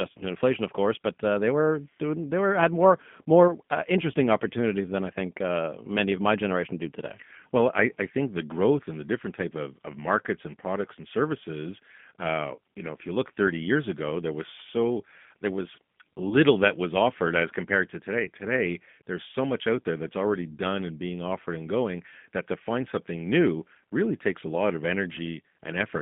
adjusted to inflation, of course. But they were doing they were had more more interesting opportunities than I think many of my generation do today. Well, I, I think the growth and the different type of, of markets and products and services. you know, if you look thirty years ago, there was so there was little that was offered as compared to today. Today, there's so much out there that's already done and being offered and going that to find something new really takes a lot of energy and effort